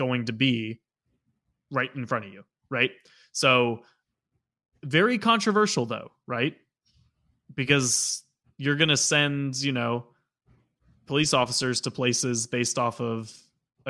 going to be right in front of you, right? So very controversial though, right? Because you're going to send, you know, police officers to places based off of a